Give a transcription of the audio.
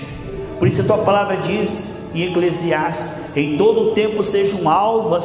Por isso a tua palavra diz em Eclesiastes: em todo o tempo sejam alvas